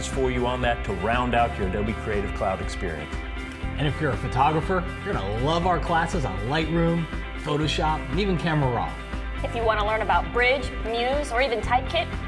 for you on that to round out your Adobe Creative Cloud experience. And if you're a photographer, you're gonna love our classes on Lightroom, Photoshop, and even Camera Raw. If you want to learn about bridge, muse, or even typekit,